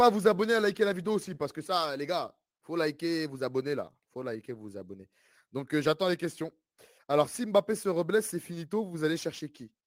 pas à vous abonner, à liker la vidéo aussi, parce que ça, les gars, faut liker, vous abonner là. faut liker, vous abonner. Donc, j'attends les questions. Alors, si Mbappé se reblesse, c'est finito, vous allez chercher qui